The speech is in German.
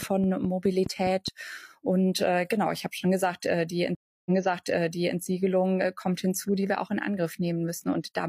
von Mobilität. Und äh, genau, ich habe schon gesagt, äh, die Entsiegelung äh, kommt hinzu, die wir auch in Angriff nehmen müssen. Und